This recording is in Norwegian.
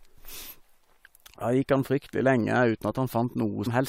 Da gikk han fryktelig lenge uten at han fant noe som